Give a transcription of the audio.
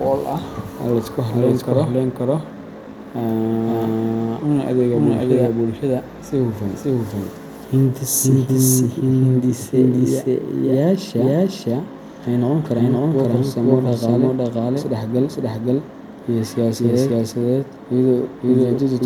ah, la isku halayn karo, una adeega bulshada si hufan. Hindiseyaashaasi waxay noqon karaan kuwo farsamo, dhaqaale, is-dhexgal, iyo siyaasadeed, iyadoo ujeedadu